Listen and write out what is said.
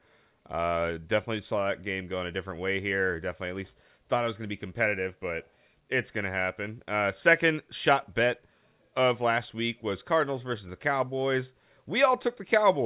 Uh, definitely saw that game going a different way here. Definitely at least thought it was going to be competitive, but it's going to happen. Uh, second shot bet of last week was Cardinals versus the Cowboys. We all took the Cowboys,